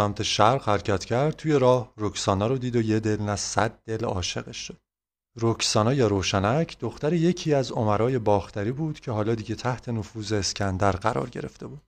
سمت شرق حرکت کرد توی راه رکسانا رو دید و یه دل نه صد دل عاشقش شد رکسانا یا روشنک دختر یکی از عمرای باختری بود که حالا دیگه تحت نفوذ اسکندر قرار گرفته بود